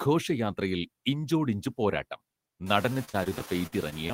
ഘോഷയാത്രയിൽ ഇഞ്ചോടിഞ്ച് പോരാട്ടം നടനചാരുത പെയ്തിറങ്ങിയ